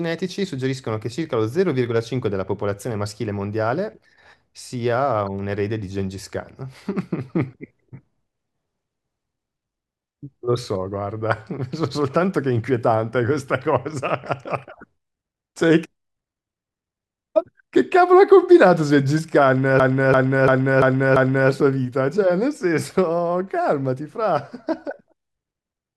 genetici suggeriscono che circa lo 0,5 della popolazione maschile mondiale sia un erede di Gengis Khan. Lo so, guarda, so soltanto che è inquietante questa cosa. Cioè, che cavolo ha combinato Gengis Khan nella sua vita? Cioè, nel senso, calmati, fra.